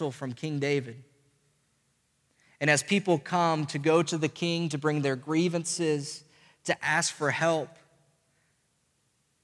from King David. And as people come to go to the king to bring their grievances, to ask for help,